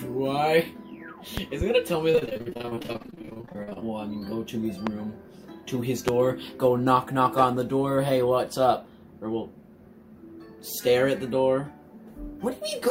do I? Is it gonna tell me that every time I talk to Boo? Or, uh, well, I mean, go to his room to his door, go knock knock on the door, hey, what's up? Or we'll stare at the door. What do you mean,